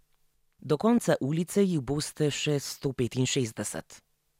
Do konca ulice jih boste še sto petinšestdeset.